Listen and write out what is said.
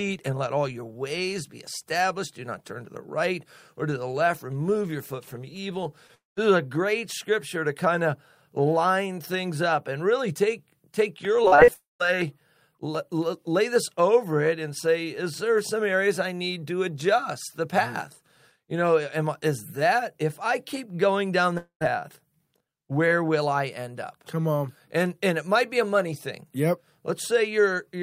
and let all your ways be established. Do not turn to the right or to the left. Remove your foot from evil. This is a great scripture to kind of line things up and really take take your life lay lay this over it and say, is there some areas I need to adjust the mm. path? You know, am, is that if I keep going down path, where will I end up? Come on. And and it might be a money thing. Yep. Let's say you're